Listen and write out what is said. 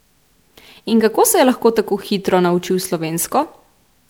In kako se je lahko tako hitro naučil slovensko?